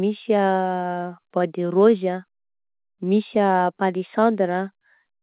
misy bois de rose ah, misy palisandra ah,